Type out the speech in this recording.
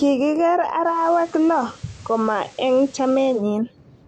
Kikiger arawek lo koma eng chamenyin.